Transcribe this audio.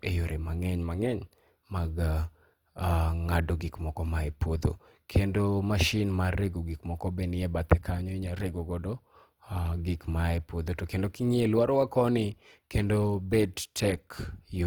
e yore mang'eny mang'eny mag ng'ado gik moko moa e puodho. Kendo mashin mar rego gik moko bende nie bathe kanyo inyalo rego godo gik moa e puodho to kendo ka ing'iyo aluorawa koni kendo bet tek